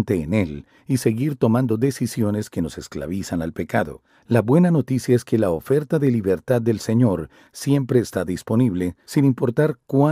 en Él y seguir tomando decisiones que nos esclavizan al pecado. La buena noticia es que la oferta de libertad del Señor siempre está disponible, sin importar cuán